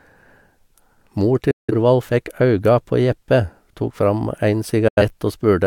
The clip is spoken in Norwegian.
mor til Torvald fekk auga på Jeppe , tok fram ein sigarett, og spurde: